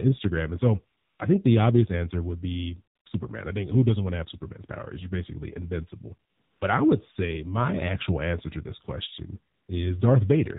Instagram. And so I think the obvious answer would be Superman. I think who doesn't want to have Superman's powers? You're basically invincible. But I would say my actual answer to this question is Darth Vader.